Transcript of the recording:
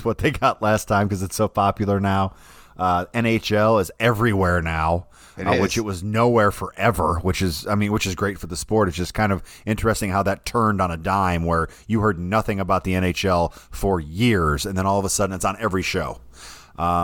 what they got last time because it's so popular now. Uh, NHL is everywhere now, it uh, which it was nowhere forever. Which is, I mean, which is great for the sport. It's just kind of interesting how that turned on a dime, where you heard nothing about the NHL for years, and then all of a sudden it's on every show. Um,